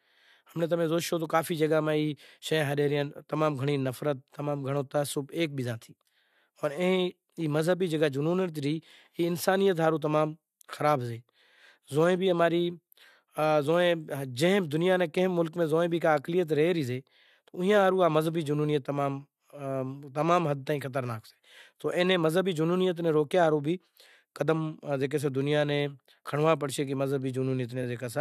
توموں ہمزوں کہ دنیا میں بوکھ بیماری ودھی زاشے دنا ناں حالات خراب تھے زاشیں، کلائیمونٹ چینج نے کرے امیں گرمی نی وات کراں تو گرمی زام ودھی زاشے۔ امیں زوئے راں سندھ میں چھے کئنال ماں کاڈھے ریا اماں ری وفاقی حکومت، زے چھے کئنال نیہکری گیا تو پوری سندھ ختم تھئی زاشے پرہی۔ پانڑی لا تو سکی زاشیں پرہا۔ مذہبی جنونیت تمام خطرناک سے